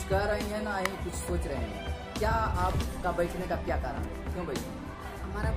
कह रही हैं ना ही कुछ सोच रहे हैं क्या आपका बैठने का क्या कारण है क्यों बैठे हमारा